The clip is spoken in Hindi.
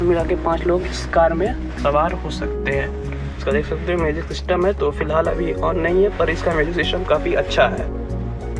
मिला के पाँच लोग इस कार में सवार हो सकते हैं इसका देख सकते हो म्यूजिक सिस्टम है तो फिलहाल अभी ऑन नहीं है पर इसका म्यूजिक सिस्टम काफ़ी अच्छा है